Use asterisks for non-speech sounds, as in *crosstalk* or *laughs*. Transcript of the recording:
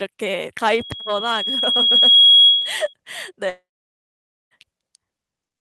이렇게 가입하거나 그러면. *laughs*